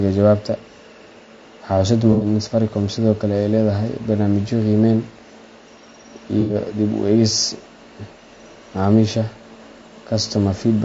jawaabta. Waxaa xusid mudan in Safaricom sidoo kale ay leedahay barnaamijyo qiimeyn dib u eegis macaamiisha customer feedback